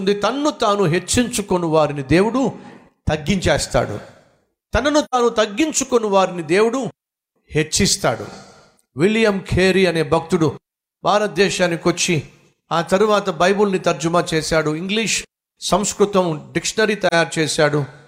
తన్ను తాను హెచ్చించుకొని వారిని దేవుడు తగ్గించేస్తాడు తనను తాను తగ్గించుకొని వారిని దేవుడు హెచ్చిస్తాడు విలియం ఖేరీ అనే భక్తుడు భారతదేశానికి వచ్చి ఆ తరువాత బైబుల్ని తర్జుమా చేశాడు ఇంగ్లీష్ సంస్కృతం డిక్షనరీ తయారు చేశాడు